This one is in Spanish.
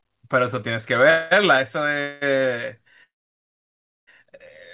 pero eso tienes que verla, eso de... eh,